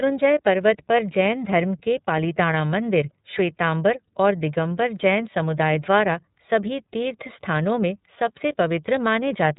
शत्रुंजय पर्वत पर जैन धर्म के पालिताणा मंदिर, श्वेतांबर और दिगंबर जैन समुदाय द्वारा सभी तीर्थ स्थानों में सबसे पवित्र माने जाते